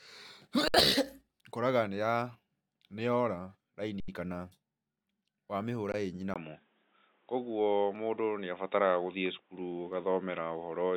ũkoraga nĩya nĩ yora raini kana wamĩhũra ĩ nyinamu, koguo mũndũ nĩabataraga gũthiĩ cukuru ũgathomera ũndũ ũyũ